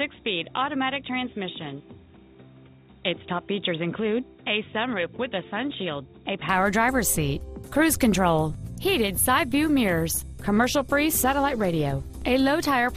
six-speed automatic transmission. Its top features include a sunroof with a sunshield, a power driver's seat, cruise control, heated side view mirrors, commercial-free satellite radio, a low tire